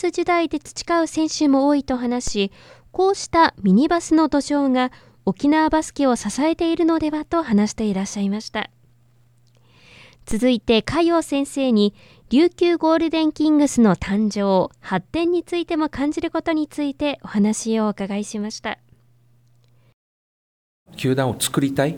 ス時代で培う選手も多いと話しこうしたミニバスの土壌が沖縄バスケを支えているのではと話していらっしゃいました続いて加陽先生に琉球ゴールデンキングスの誕生発展についても感じることについてお話をお伺いしました球団を作りたい